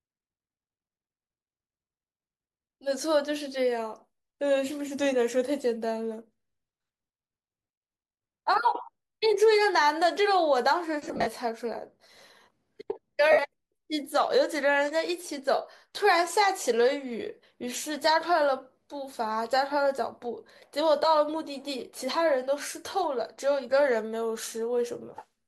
没错，就是这样。呃，是不是对你来说太简单了？认出一个男的，这个我当时是没猜出来的。跟人一起走，有几个人在一起走，突然下起了雨，于是加快了步伐，加快了脚步，结果到了目的地，其他人都湿透了，只有一个人没有湿，为什么？